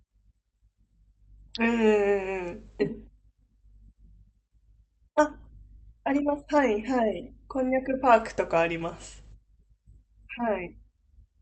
うんうん。あ、あります。はいはい。こんにゃくパークとかあります。はい。